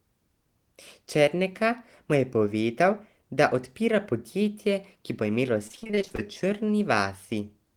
Černeka mu je povedal, da odpira podjetje, ki bo imelo sedež v Črni vasi.